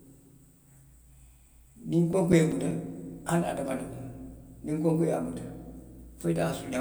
niŋ konoo ye i muta. hani hadamadiŋo, niŋ konkoo ye a muta, fo i ye taa suuňaaroo